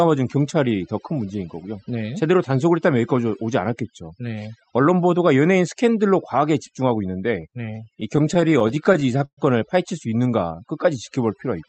감아준 경찰이 더 큰 문제인 거고요. 네. 제대로 단속을 했다면 여기까지 오지 않았겠죠. 네. 언론 보도가 연예인 스캔들로 과하게 집중하고 있는데 네. 이 경찰이 어디까지 이 사건을 파헤칠 수 있는가 끝까지 지켜볼 필요가